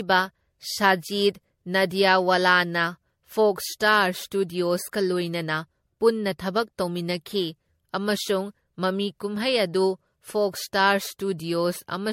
ꯁꯥꯖꯤꯗ ꯅꯥꯗꯤꯌꯥꯗꯋꯥꯂꯥꯅ Fox Star ꯁ꯭ꯇꯨꯗꯤꯑꯣꯁꯀ ꯂꯣꯏꯅꯅ ꯄꯨꯟꯅ ꯊꯕꯛ ꯇꯧꯃꯤꯟꯅꯈꯤ ꯑꯃꯁꯨꯡ ꯃꯃꯤ ꯀꯨꯝꯍꯩ ꯑꯗꯨ ꯐꯣꯛꯁ ꯁ꯭ꯇꯥꯔ ꯁ꯭ꯇꯨꯗꯤꯑꯣꯁ